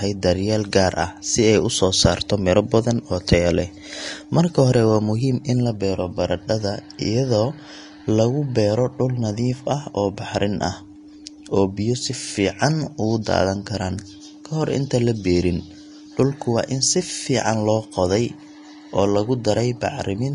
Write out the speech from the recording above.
daryeel gaar ah si ay u soo saarto miro badan oo tayo leh. Marka hore, waa muhiim in la beero baradhada iyadoo lagu beero dhul nadiif ah oo bacrin ah, oo biyo si fiican uga daadan karaan. Kahor inta la beerin, dhulku waa in si fiican loo qoday oo lagu daray bacriminta